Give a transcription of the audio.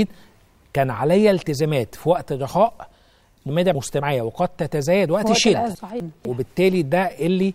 كان عليا التزامات في وقت الرخاء مستمدة معايا وقد تتزايد وقت, وقت الشتاء صحيح. وبالتالي ده اللي